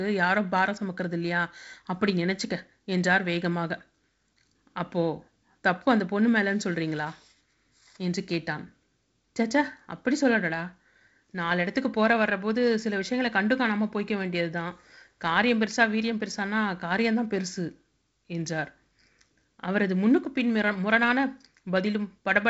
யாரோ பாரம் சுமக்கிறது இல்லையா அப்படி நினச்சிக்க என்றார் வேகமாக அப்போது தப்பு அந்த பொண்ணு மேலேன்னு சொல்கிறீங்களா என்று கேட்டான் சச்சா அப்படி சொல்லடா நாலு இடத்துக்கு போகிற வர்றபோது சில விஷயங்களை கண்டு காணாமல் போய்க்க வேண்டியது தான் காரியம் பெருசா வீரியம் பெருசானா காரியம்தான் பெருசு என்றார் அவரது முன்னுக்கு பின் முரணான பதிலும்